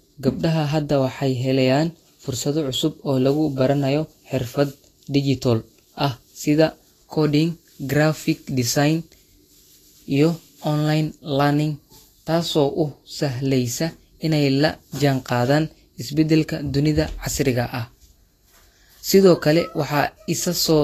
gabdhaha hadda waxay helayaan fursado cusub oo lagu baranayo xirfado digital ah sida coding, graphic design, iyo online learning, taasoo u sahlaysa inay la jaanqaadaan isbeddelka dunida casriga ah. Sidoo kale, waxaa isa soo